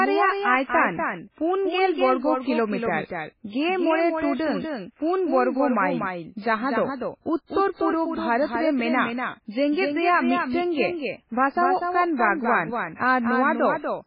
ᱱᱚᱣᱟ ᱨᱮᱭᱟᱜ ᱟᱭᱛᱟᱱ ᱯᱩᱱᱜᱮᱞ ᱵᱚᱨᱜᱚ ᱠᱤᱞᱳᱢᱤᱴᱟᱨ (᱑᱕ᱹ᱔ ᱵᱚᱨᱜᱚ ᱢᱟᱭᱤᱞ) ᱡᱟᱸᱦᱟ ᱫᱚ ᱩᱛᱛᱚᱨᱼᱯᱩᱨᱩᱵᱽ ᱵᱷᱟᱨᱚᱛ ᱨᱮ ᱢᱮᱱᱟᱜ ᱡᱮᱜᱮᱫ ᱨᱮᱭᱟᱜ ᱢᱤᱫᱴᱟᱝᱜᱮ ᱵᱷᱟᱥᱟᱣᱚᱜᱠᱟᱱ ᱵᱟᱜᱽᱣᱟᱱ ᱟᱨ ᱱᱚᱣᱟ ᱫᱚ